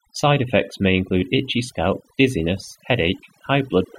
Side effects may include itchy scalp; dizziness, headache, high blood